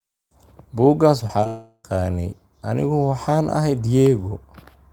Buuggaas waxaa yaqaanay "Anigu waxaan ahay Diego."